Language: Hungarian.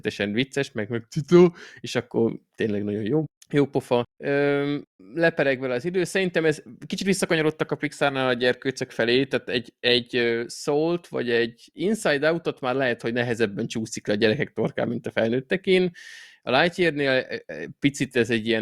vicces, meg meg cicó, és akkor tényleg nagyon jó. Jó ö, lepereg vele az idő. Szerintem ez kicsit visszakanyarodtak a Pixarnál a gyerkőcök felé, tehát egy, egy szólt vagy egy Inside out már lehet, hogy nehezebben csúszik le a gyerekek torkán, mint a felnőttekén. A lightyear picit ez egy ilyen